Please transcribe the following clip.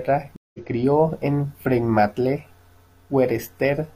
crio en Fremantle, Western